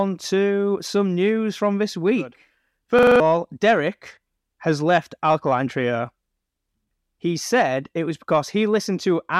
on to some news from this week. Good. First all, Derek has left Alkaline Trio he said it was because he listened to